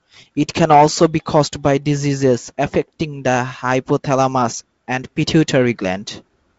It can also be caused by diseases affecting the hypothalamus and pituitary gland.